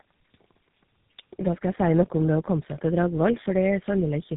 Da skal jeg si noe om det å komme seg til Dragvoll, for det er sannelig ikke